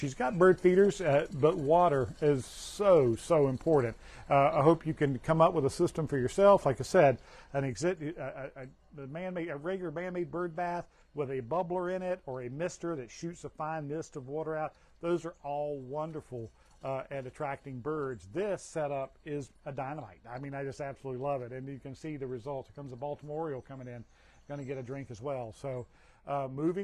She's got bird feeders, uh, but water is so, so important. Uh, I hope you can come up with a system for yourself. Like I said, an exit, a, a, a man-made, a regular man-made bird bath with a bubbler in it or a mister that shoots a fine mist of water out. Those are all wonderful uh, at attracting birds. This setup is a dynamite. I mean, I just absolutely love it. And you can see the results. It comes a Baltimore Oriole coming in going to get a drink as well. So, uh, moving